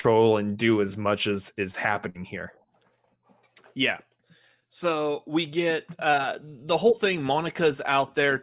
control and do as much as is happening here. Yeah. So we get uh, the whole thing. Monica's out there